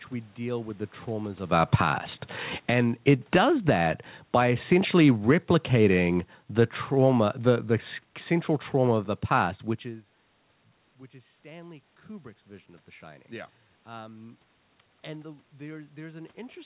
we deal with the traumas of our past. And it does that by essentially replicating the trauma, the, the central trauma of the past, which is which is Stanley Kubrick's vision of The Shining. Yeah. Um, and the, there's there's an interesting